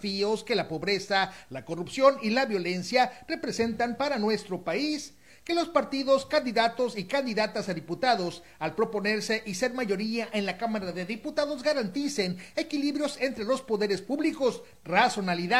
desafíos que la pobreza, la corrupción y la violencia representan para nuestro país que los partidos, candidatos y candidatas a diputados, al proponerse y ser mayoría en la Cámara de Diputados, garanticen equilibrios entre los poderes públicos, racionalidad